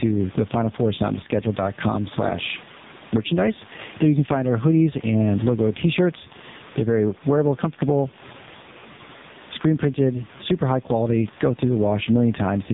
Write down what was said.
to the Final Four is not the schedule.com slash merchandise. There you can find our hoodies and logo t shirts. They're very wearable, comfortable, screen printed, super high quality, go through the wash a million times. They